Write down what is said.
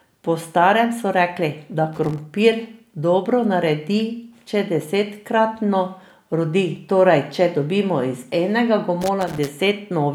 Po starem so rekli, da krompir dobro naredi, če desetkratno rodi, torej če dobimo iz enega gomolja deset